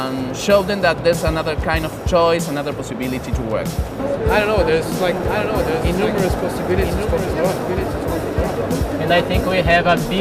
and show them that there's another kind of choice, another possibility to work. I don't know, there's like innumerable possibilities for Fedora and I think we have a big